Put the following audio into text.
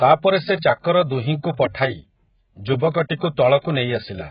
ତା'ପରେ ସେ ଚାକର ଦୁହିଁକୁ ପଠାଇ, ଯୁବକଟିକୁ ତଳକୁ ନେଇଆସିଲା ।